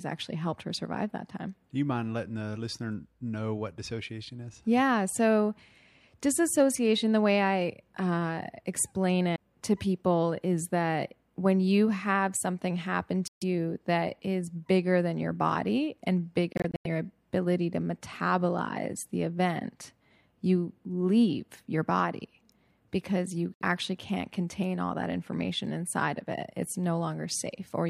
actually helped her survive that time. You mind letting the listener know what dissociation is? Yeah. So, disassociation, the way I uh, explain it to people is that when you have something happen to you that is bigger than your body and bigger than your ability to metabolize the event, you leave your body because you actually can't contain all that information inside of it. It's no longer safe, or